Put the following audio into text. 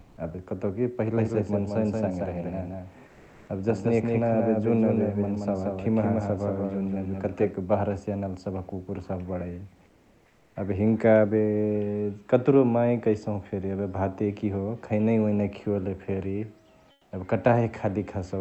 एबे कतौकी पहिल्यईसे एबे मन्सवक सङे रहई ना । एबे जसने एखना जुन एबे मन्सवा ठिमहसभ जुन एबे कतेक बहरसे यानल सभ कुकुरासभ बडै, एबे हिन्का एबे कतुरो माया करसहु फेरी, एबे भाते किहो खैनावैना खिओले फेरी एबे कटाहे खालीक हसउ